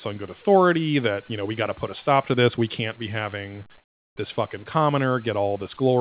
on good authority that you know we got to put a stop to this. We can't be having this fucking commoner get all this glory